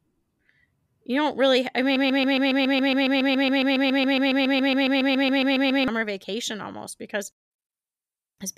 you don't really, I mean, summer vacation almost because it's